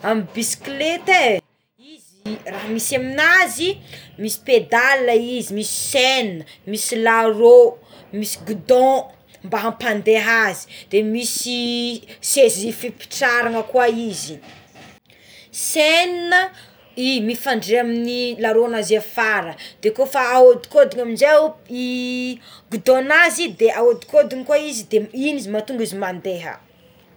Amign'ny bisikleté izy raha misy amign'azy misy pedala izy, misy chaine misy larô misy gidon mba ampandeha azy de misy sezy fipetraragna koa izy chaigna mifafandray amigny laroanazy afara de koa afa ahodikodigna azy amign'izao i gidonazy de ahodikodina koa izy de igny izy ko mahatonga izy mandeha.